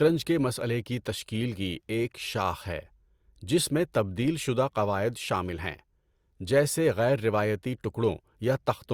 کے مسئلے کی تشکیل کی ایک شاخ ہے جس میں تبدیل شدہ قواعد شامل ہیں، جیسے غیر روایتی ٹکڑوں یا تختوں